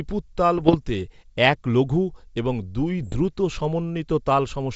ত্রিপুত তাল বলতে এক লঘু এবং দুই দ্রুত সমন্বিত তাল